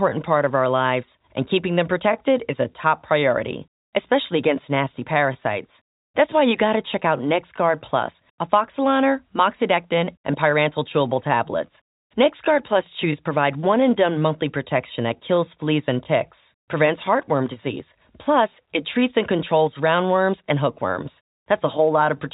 important part of our lives, and keeping them protected is a top priority, especially against nasty parasites. That's why you gotta check out NexGard Plus, Afoxolaner, Moxidectin, and Pyrantel Chewable tablets. NexGard Plus Chews provide one and done monthly protection that kills fleas and ticks, prevents heartworm disease. Plus, it treats and controls roundworms and hookworms. That's a whole lot of